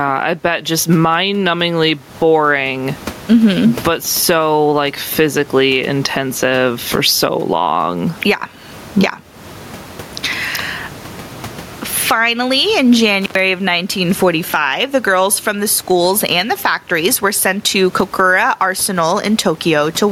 I bet just mind numbingly boring, mm-hmm. but so like physically intensive for so long. Yeah. Yeah. Finally, in January of 1945, the girls from the schools and the factories were sent to Kokura Arsenal in Tokyo to